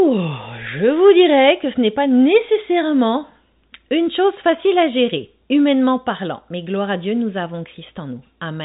je vous dirais que ce n'est pas nécessairement une chose facile à gérer, humainement parlant, mais gloire à Dieu, nous avons Christ en nous. Amen.